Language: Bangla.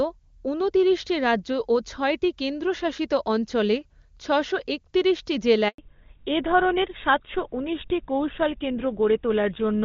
উনতিরিশটি রাজ্য ও ছয়টি কেন্দ্রশাসিত অঞ্চলে, ছশোএকতিরিশটি জেলায়, এ ধরণের সাতশোঊনিশটি কৌশল কেন্দ্র গড়ে তোলার জন্য,